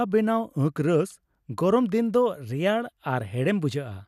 ᱵᱮᱱᱟᱣ ᱟᱸᱠᱷ ᱨᱚᱥ ᱜᱚᱨᱚᱢ ᱫᱤᱱ ᱨᱮ ᱫᱚ ᱨᱮᱭᱟᱲ ᱟᱨ ᱦᱮᱲᱮᱢ ᱵᱩᱡᱷᱟᱹᱜᱼᱟ ᱾